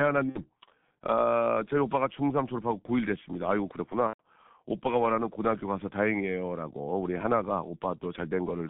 배하나님, 아, 저희 오빠가 중3 졸업하고 고1 됐습니다. 아이고, 그렇구나. 오빠가 원하는 고등학교 가서 다행이에요라고 우리 하나가 오빠 또 잘 된 거를